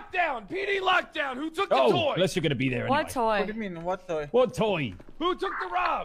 lockdown! PD lockdown! Who took the oh, toy? Unless you're gonna be there What toy? What do you mean, what toy? What toy? Who took the rob?